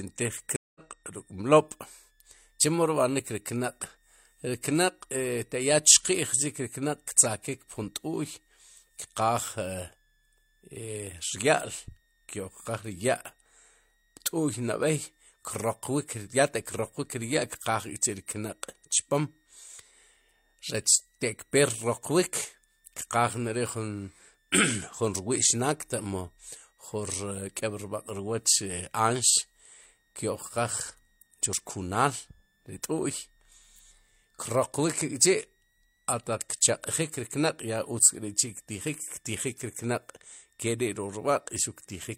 xin tij knaq' ruk'mlob' chemo rb'nik ri knaq'ri knaq' e taq ya chqi'j chik ri knaq' ktzakik pjun t'u'y kqaaj e rya'l kyo'qqaj ri ya' pt'u'y nab'ey kroqwik ya ataq kxoqwik ri ya'kqaaj k'chi'ri knaq' chpom rech tek'pe roqwik kqaaj neri' jun rwi'xnaak taq mu jun keb'rb'aq'rwoch aanx kyo'q qaj chu rkunaal ri t'u'kroq wik k'chi' ataq kcheq'jik ri knaq' yaa utz k'ri'chi'ktijik, ktijik ri knaq'keri ruk'rb'aq'ruq ktijik